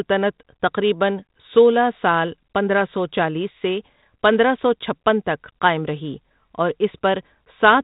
سلطنت تقریباً سولہ سال پندرہ سو چالیس سے پندرہ سو چھپن تک قائم رہی اور اس پر سات